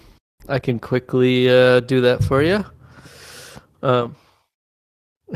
I can quickly uh, do that for you. Um,